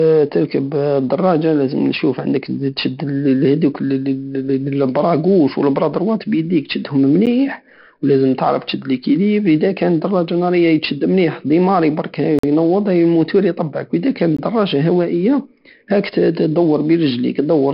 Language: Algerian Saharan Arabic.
تركب الدراجة لازم عندك تشد اليدك البرى قوش والبرى دروات بيديك تشدهم مليح ولازم تعرف تشد ليكيليبر وادا كانت دراجة نارية تشد مليح ديماري برك نوض هاي الموتور يطبعك وادا كانت دراجة هوائية هاك تدور بي رجليك الدور